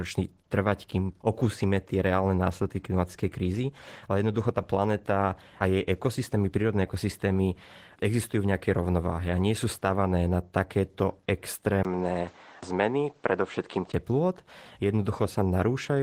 desaťročný trvať, kým okúsime tie reálne následky klimatickej krízy, ale jednoducho tá planéta a jej ekosystémy, prírodné ekosystémy existujú v nejakej rovnováhe a nie sú stavané na takéto extrémne zmeny, predovšetkým teplôt. Jednoducho sa narúšajú,